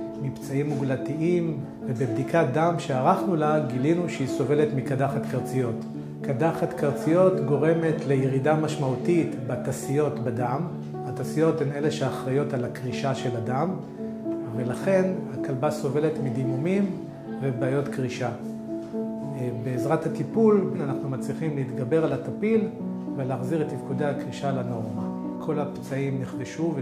מפצעים מוגלתיים, ובבדיקת דם שערכנו לה גילינו שהיא סובלת מקדחת קרציות. קדחת קרציות גורמת לירידה משמעותית בתסיות בדם, התעשיות הן אלה שאחראיות על הקרישה של הדם, ולכן הכלבה סובלת מדימומים ובעיות קרישה. אה, בעזרת הטיפול אנחנו מצליחים להתגבר על הטפיל ולהחזיר את תפקודי הקרישה לנורמה. כל הפצעים נכבשו